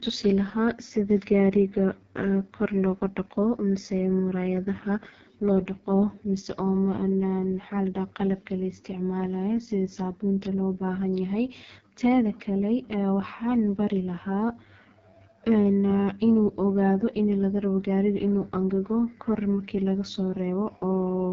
tusi lahaa sida gaariga, aah, kor looga daqo omose muraayadaha loo daqo mis oo naan xaalada qalabka la isticmaalaya si saabuunta loo baahan yahay. Taada kale, aah, waxaan barilaha aanaa inuu ogaado in lagarabo gaariga inuu angago kormaki laga soo reebo oo